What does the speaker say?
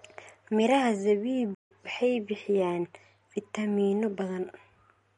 Midhaha zabibu waxay bixiyaan fiitamiinno badan.